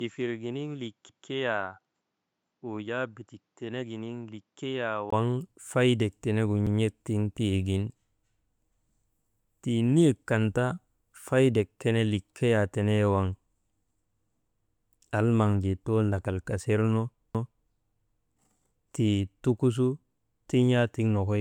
Ifir giniŋ likiyaa wujaa bitik teneginiŋ likiyaa waŋ faydak tenegu n̰ek tiŋ tiigin, tii niyek kan ta faydak tene likiyaa waŋ, almaŋ jee too ndakalkasirnu tii tukusu tin̰aa tiŋ nokoy